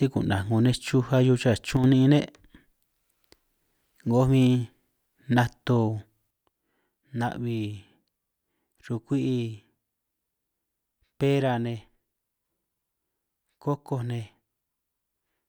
ku'naj 'ngo nej chuj ahiu cha chun ni'in ne', ngoj bin nato, na'bi, chrukui'i, pera nej, kokoj nej,